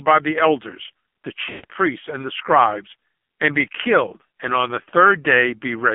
by the elders, the chief priests, and the scribes, and be killed, and on the third day be